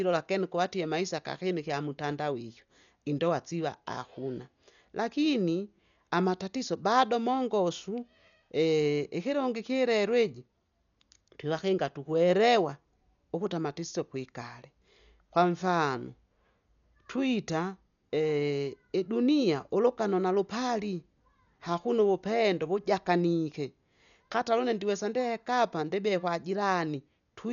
vilola akene kuvatie maisa akakine ikyamutandao ikyo. Indowa siva akuna, lakini amatatiso bado mongosu ikilungi kirero iji, twivakinga tukwerewa, akutiti amatiso kwikale, kwamfano, twita idunia ulugano nalupali, hakuna uvupendo wujakanike katale une ndiwesa ndekapa ndibie kwajirani,